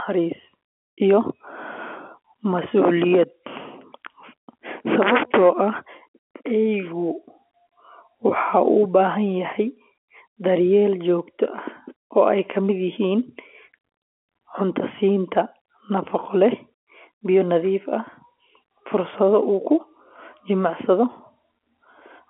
naxariis, iyo mas’uuliyad, sababtoo ah eeygu waxa uu u baahan yahay daryeel joogto ah oo ay ka mid yihiin siinta cunto nafaqo leh, biyo nadiif ah, fursado uu ku jimicsado,